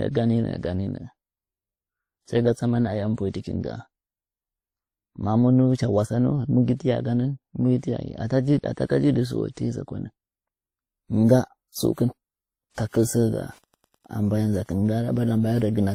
nɚɚ gani nɚɚ saiga tsamani ayam boidɨkinga a ma monu cha wasanu mugi tɨyu ganɚn ata ji ata gaji dɨ sɨo ngga stukɨl ka kɨlsɚ gag a mbay a nzakɨn nda ɓarin a mbaya gɚ gɨna